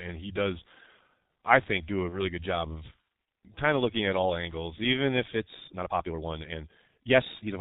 and he does, I think, do a really good job of kind of looking at all angles, even if it's not a popular one. And yes, he's a